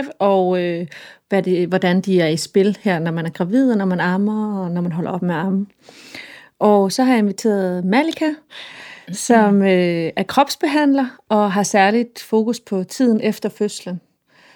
og øh, hvad det, hvordan de er i spil her, når man er gravid, og når man ammer, og når man holder op med at amme. Og så har jeg inviteret Malika, som mm-hmm. øh, er kropsbehandler og har særligt fokus på tiden efter fødslen.